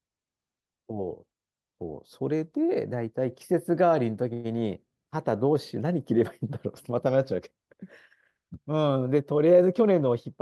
そう、そう、それで、だいたい季節代わりの時に、肩どうしよう、何着ればいいんだろう。また迷っちゃうけど。うん。で、とりあえず去年のを引っ